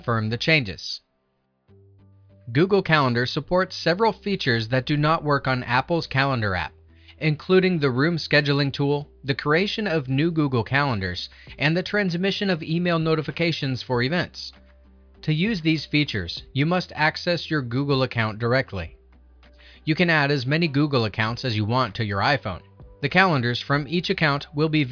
confirm the changes. Google Calendar supports several features that do not work on Apple's Calendar app, including the room scheduling tool, the creation of new Google Calendars, and the transmission of email notifications for events. To use these features, you must access your Google account directly. You can add as many Google accounts as you want to your iPhone. The calendars from each account will be